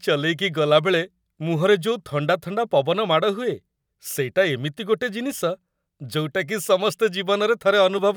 ଚଲେଇକି ଗଲାବେଳେ ମୁହଁରେ ଯୋଉ ଥଣ୍ଡା ଥଣ୍ଡା ପବନ ମାଡ଼ ହୁଏ, ସେଇଟା ଏମିତି ଗୋଟେ ଜିନିଷ, ଯୋଉଟାକି ସମସ୍ତେ ଜୀବନରେ ଥରେ ଅନୁଭବ